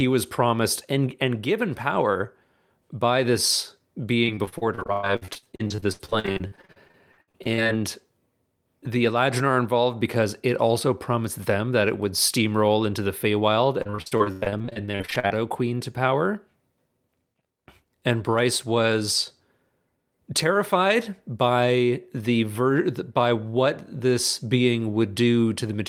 was promised and and given power by this being before it arrived into this plane, and the Eladrin are involved because it also promised them that it would steamroll into the Feywild and restore them and their Shadow Queen to power. And Bryce was terrified by the ver- by what this being would do to the